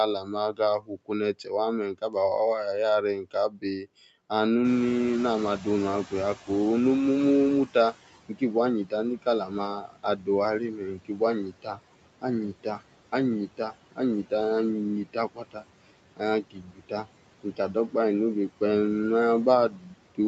alama-ga fuku neh tse wah meh inka ba fu abi arrange. inkabi ahn-hia nuni. namah do‘h nun agugah. kow-noh momoo-mu tah. inkabua nyeita nikalama adowu-arei-meh. inka bua nyeitah nyeitah. nyeitah. nyeitah. ahia nyeitah kua-tah. ahia-ki chwu-tah. inka dor-okpahe-e-nobe. kpeem ahia-ki chwu-tah. inka dor-okpahe-e-nobe. kpeem ahia bah-do'h